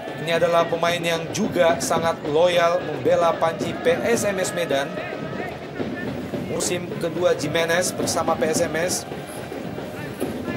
Ini adalah pemain yang juga sangat loyal membela Panji PSMS Medan. Musim kedua Jimenez bersama PSMS